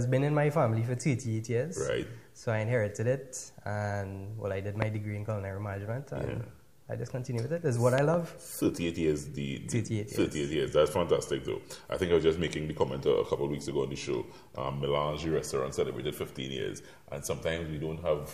been in my family for 38 years. Right. So I inherited it, and well, I did my degree in culinary management, and yeah. I just continue with it. It's what I love. 38 years, the, the 38, 38 years. years. That's fantastic, though. I think I was just making the comment a couple of weeks ago on the show. Um, Melange Restaurant celebrated 15 years, and sometimes we don't have